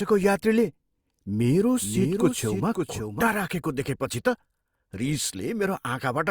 बसेको यात्रीले मेरो सिटको छेउमा खुट्टा राखेको देखेपछि त रिसले मेरो आँखाबाट